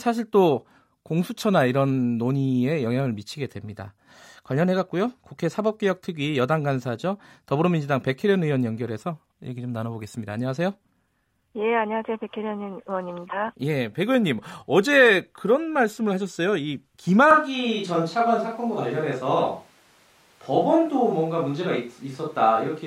사실 또 공수처나 이런 논의에 영향을 미치게 됩니다. 관련해 갖고요. 국회 사법개혁특위 여당 간사죠. 더불어민주당 백혜련 의원 연결해서 얘기 좀 나눠보겠습니다. 안녕하세요. 예, 안녕하세요. 백혜련 의원입니다. 예, 백 의원님. 어제 그런 말씀을 하셨어요. 이 김학의 전 차관 사건과 관련해서 법원도 뭔가 문제가 있, 었다 이렇게